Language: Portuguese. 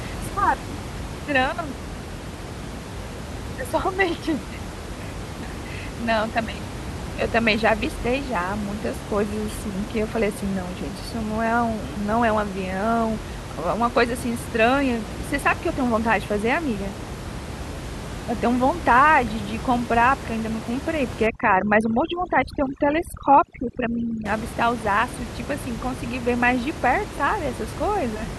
sabe? Mostrando pessoalmente. Não, também, eu também já avistei já muitas coisas, assim, que eu falei assim, não, gente, isso não é um, não é um avião, é uma coisa, assim, estranha. Você sabe o que eu tenho vontade de fazer, amiga? Eu tenho vontade de comprar, porque eu ainda não comprei, porque é caro, mas um monte de vontade de ter um telescópio para mim avistar os astros, tipo assim, conseguir ver mais de perto, sabe? Essas coisas.